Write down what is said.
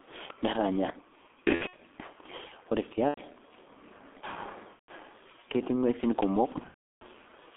netanya ore sii ketii ingues kumok